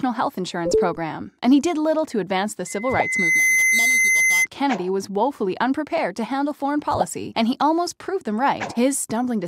health insurance program, and he did little to advance the civil rights movement. Many people thought Kennedy was woefully unprepared to handle foreign policy, and he almost proved them right. His stumbling